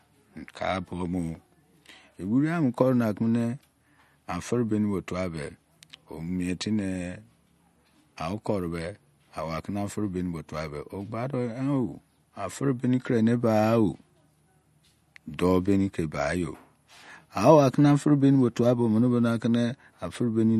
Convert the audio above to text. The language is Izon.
kabuomo emiri amu kori ma kumo ariebeni botuabe omietimine ah okoribe avai akene adrebeni botuabe ogba ni oun oun oh! Atrebeni kuro neba qha o dobeni kebayo ah omakene adrebeni botua be onene bonake ami